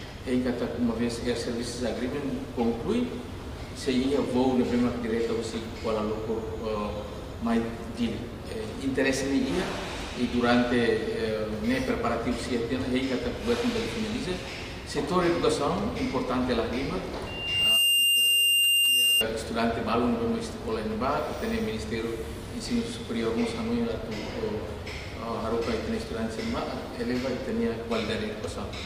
em que uma vez Air Services Agreement conclui, se ia vou na direito direita, você Kuala Lumpur, eh, de, din interesele ia, e durante eh, nepreparativul sieten, ei gata cu da de Setor de educação importante la limba, ah, ita ia estudante malum de uma escola em Nova, que tem Ministério Ensino Superior, uns anos, Ambasador itni istudansimma eleva tangkatak,